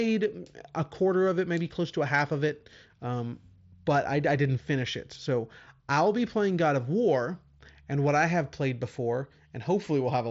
played a quarter of it, maybe close to a half of it, um, but I, I didn't finish it. So I'll be playing God of War and what I have played before, and hopefully we'll have a